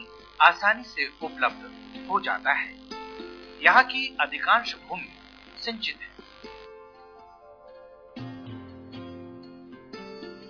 आसानी से उपलब्ध हो जाता है यहाँ की अधिकांश भूमि सिंचित है